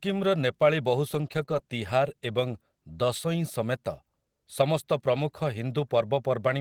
ସିକିମ୍‌ର ନେପାଳୀ ବହୁସଂଖ୍ୟକ ତିହାର ଏବଂ ଦଶଇଁ ସମେତ ସମସ୍ତ ପ୍ରମୁଖ ହିନ୍ଦୁ ପର୍ବପର୍ବାଣୀ